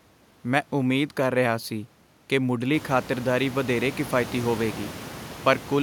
ਮੈਂ ਉਮੀਦ ਕਰ ਰਿਹਾ ਸੀ ਕਿ ਮੁੱਢਲੀ ਖ਼ਾਤਰਦਾਰੀ ਵਧੇਰੇ ਕਿਫਾਇਤੀ ਹੋਵੇਗੀ, ਪਰ ਕੁੱਲ